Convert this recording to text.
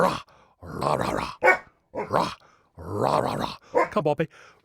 rah, rah, rah. Rah, rah, rah, ra." Come Bobby.